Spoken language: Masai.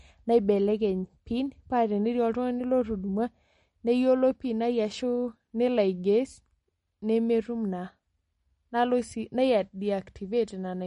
naibelekeny pin paa tenetii oltung'ani lotudumua neyiolo PIN aai arashu nelo aiguess, nemetum naa. Naideactivate iina